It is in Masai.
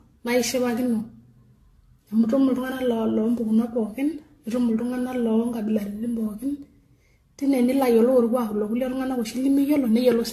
naa ishipakino amuu itum iltung'ana loo mpukunot pookin, nitum iltung'ana loo nkabilaritin pookin tine nilo ayiolou orkuak loltung'ana oshi nemiyiolo neyiolou